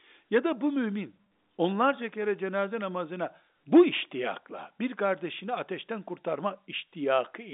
Ya da bu mümin, onlarca kere cenaze namazına bu iştiyakla bir kardeşini ateşten kurtarma iştiyakı